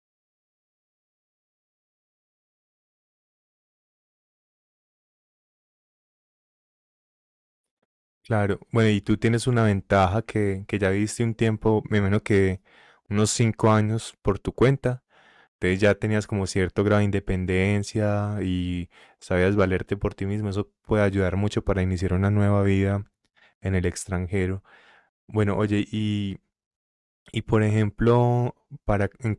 Claro, bueno, y tú tienes una ventaja que, que ya viviste un tiempo, me imagino que unos cinco años por tu cuenta. Entonces ya tenías como cierto grado de independencia y sabías valerte por ti mismo. Eso puede ayudar mucho para iniciar una nueva vida en el extranjero. Bueno, oye, y, y por ejemplo, para en